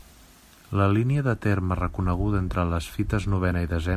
La línia de terme reconeguda entre les fites novena i desena